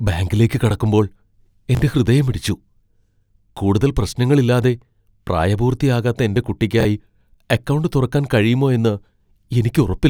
ബാങ്കിലേക്ക് കടക്കുമ്പോൾ , എന്റെ ഹൃദയമിടിച്ചു, കൂടുതൽ പ്രശ്നങ്ങൾ ഇല്ലാതെ പ്രായപൂർത്തിയാകാത്ത എന്റെ കുട്ടിക്കായി അക്കൗണ്ട് തുറക്കാൻ കഴിയുമോ എന്ന് എനിക്ക് ഉറപ്പില്ല.